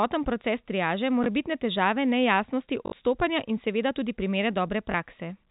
celoten proces triaže, morebitne težave, nejasnosti, odstopanja in seveda tudi primere dobre prakse.